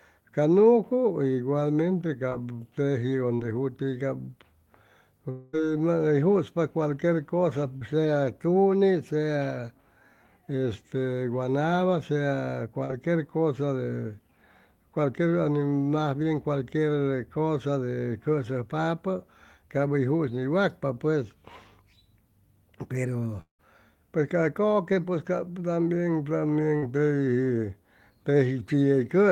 Ca nucu igualmente cap teji onde juti cap hʉy juspa cualquier cosa sea chuni sea este wanaba sea cualquier cosa de mas bien cualquier cosa de cʉsʉjpapʉ cap hʉy jusniwcpa pues pero pues ca kʉque cap tambien tambien tey teji tiʉ hʉy